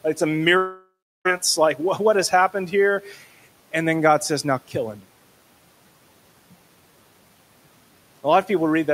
It's a miracle science. Like, what, has happened here? And then God says, Now kill him. A lot of people read